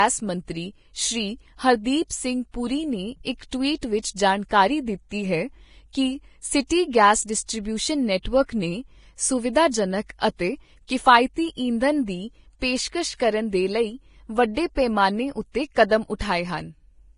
Gas ਮੰਤਰੀ ਸ਼੍ਰੀ ਹਰਦੀਪ ਸਿੰਘ ਪੁਰੀ ਨੇ ਇੱਕ ਟਵੀਟ ਵਿੱਚ ਜਾਣਕਾਰੀ ਦਿੱਤੀ ਹੈ ਕਿ ਸਿਟੀ ਗੈਸ ਡਿਸਟ੍ਰੀਬਿਊਸ਼ਨ ਨੈੱਟਵਰਕ ਨੇ ਸੁਵਿਧਾਜਨਕ ਅਤੇ ਕਿਫ਼ਾਇਤੀ ਇੰਧਣ ਦੀ ਪੇਸ਼ਕਸ਼ ਕਰਨ ਦੇ ਲਈ ਵੱਡੇ ਪੈਮਾਨੇ ਉੱਤੇ ਕਦਮ ਉਠਾਏ ਹਨ।